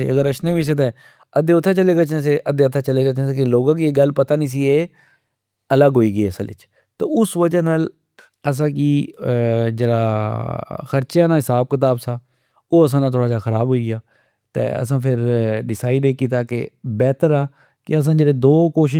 سے اگر اچھنے وی سے تہ ادھے اتھے چلے گچھنے سے ادھے اتھہ چلے گچھنے سے کیاکہ لوکا کی اے الگ ہوئی گئے اصل اچ۔ تہ اس وجہ نال اسا کی جیڑا خرچیا نا حساب کتاب سا او اسا نا تھوڑا خراب ہوئی گیا تہ اسا فرڈیسائڈ کیتا کہ اسا دو جیڑے کوشش